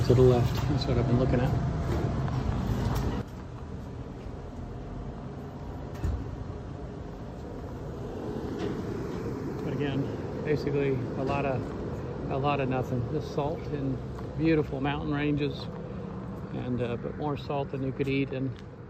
to the left. That's what I've been looking at. But again, basically a lot of a lot of nothing. Just salt and beautiful mountain ranges and uh, but more salt than you could eat in